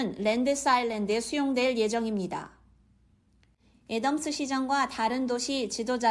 랜드스 아일랜드에 수용될 예정입니다. 에덤스 시장과 다른 도시 지도자들은